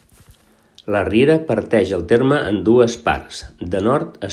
La riera parteix el terme en dues parts, de nord a